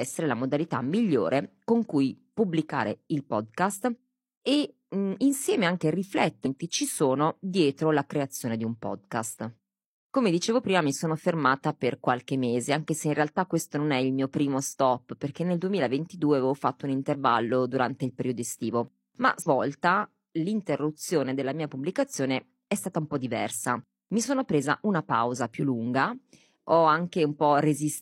essere la modalità migliore con cui pubblicare il podcast e mh, insieme anche riflettere ragionamenti ci sono dietro la creazione di un podcast. Come dicevo prima mi sono fermata per qualche mese, anche se in realtà questo non è il mio primo stop, perché nel 2022 avevo fatto un intervallo durante il periodo estivo, ma stavolta l'interruzione della mia pubblicazione è stata un po' diversa. Mi sono presa una pausa più lunga, ho anche un po'